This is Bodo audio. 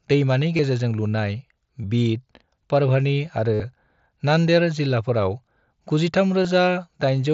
दैमानि गेजेरजों लुनाय, बीड, परभणी आरो नांदेड़ जिलाफोराव 93,885